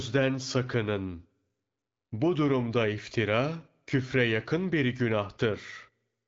sözden sakının. Bu durumda iftira, küfre yakın bir günahtır.''